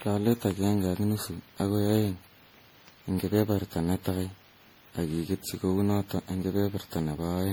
Lolet agenge ak nusu agoi oeng eng kebeberta netai ak iketchi kounoto eng kebeberta nebo oeng